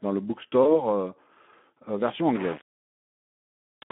dans le bookstore, version anglaise.